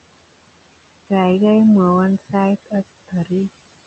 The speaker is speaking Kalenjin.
Gaigai mwowon sait ak tareit